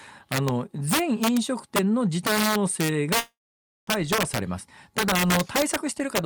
あの全飲食店の時短要請が解除はされます。ただあの対策してるかど